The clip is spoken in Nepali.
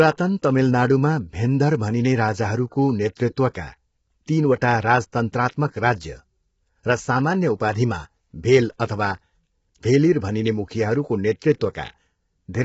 पुरातन तमिलनाडूमा भेन्धर भनिने राजाहरूको नेतृत्वका तिनवटा राजतन्त्रात्मक राज्य र सामान्य उपाधिमा भेल अथवा भेलिर भनिने मुखियाहरूको नेतृत्वका